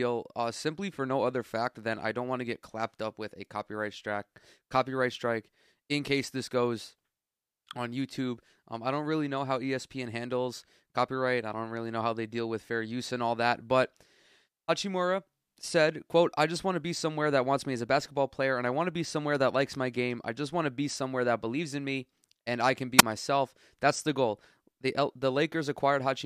deal, uh, simply for no other fact than I don't want to get clapped up with a copyright strike. Copyright strike, in case this goes on YouTube. Um, I don't really know how ESPN handles copyright. I don't really know how they deal with fair use and all that. But Hachimura said, quote, I just want to be somewhere that wants me as a basketball player and I want to be somewhere that likes my game. I just want to be somewhere that believes in me and I can be myself. That's the goal. The, L- the Lakers acquired